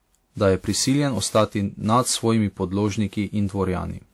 Da je prisiljen ostati nad svojimi podložniki in dvorjani.